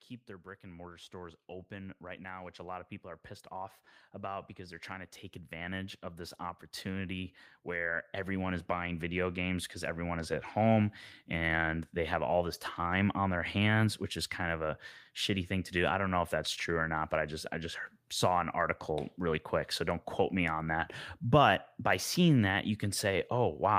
keep their brick and mortar stores open right now which a lot of people are pissed off about because they're trying to take advantage of this opportunity where everyone is buying video games because everyone is at home and they have all this time on their hands which is kind of a shitty thing to do i don't know if that's true or not but i just i just saw an article really quick so don't quote me on that but by seeing that you can say oh wow